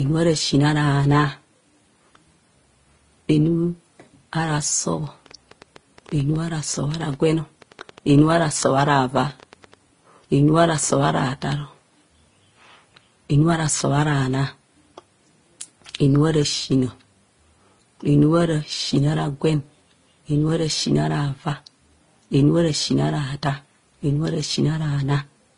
Renu ara siin ara naa, renu ara sọb renu ara sọb ara gwen renu ara siin ara vaa, renu ara siin ara taaro renu ara siin ara